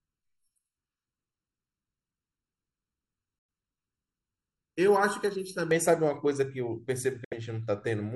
Eu acho que a gente também sabe uma coisa que eu percebo que gente não está tendo